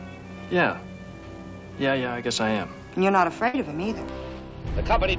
Yeah. Yeah, yeah, I guess I am. And you're not afraid of him either. The company